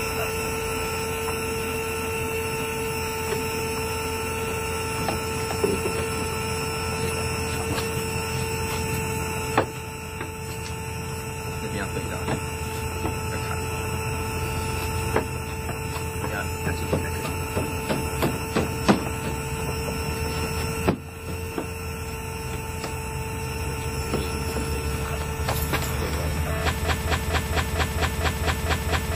那看，你看，看这